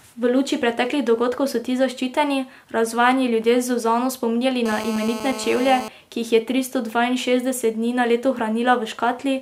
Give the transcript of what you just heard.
V luči preteklih dogodkov so ti zaščiteni, razvajeni ljudje Zuzano spominjali na imenitne čevlje, ki jih je tristo dvainšestdeset dni na leto hranila v škatli,